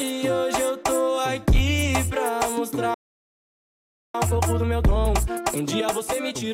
E hoje eu tô aqui pra mostrar um pouco do meu dom um dia você me tirou,